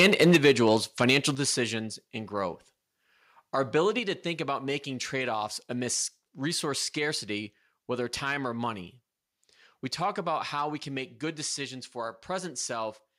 and individuals' financial decisions and growth. Our ability to think about making trade offs amidst resource scarcity whether time or money. We talk about how we can make good decisions for our present self